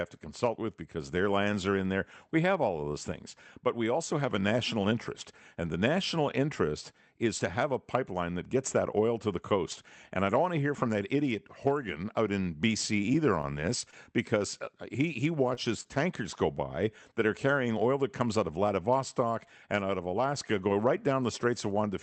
have to consult with because their lands are in there. We have all of those things. But we also have a national interest. And the national interest is to have a pipeline that gets that oil to the coast. And I don't want to hear from that idiot Horgan out in BC either on this because uh, he, he watches tanker tankers go by that are carrying oil that comes out of Vladivostok and out of Alaska, go right down the Straits of Juan de